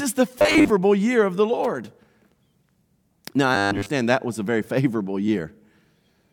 is the favorable year of the Lord. Now, I understand that was a very favorable year,